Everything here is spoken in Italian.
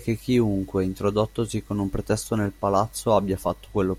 che chiunque, introdottosi con un pretesto nel palazzo, abbia fatto